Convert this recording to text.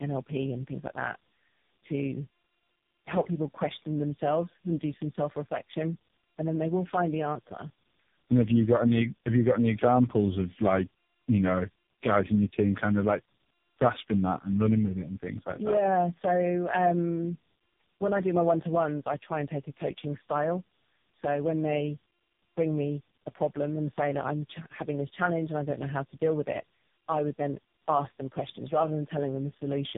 NLP and things like that to help people question themselves and do some self reflection, and then they will find the answer. And have you got any? Have you got any examples of like you know guys in your team kind of like grasping that and running with it and things like that? Yeah. So um, when I do my one to ones, I try and take a coaching style. So when they bring me a problem and say, that I'm ch- having this challenge and I don't know how to deal with it," I would then ask them questions rather than telling them a solution.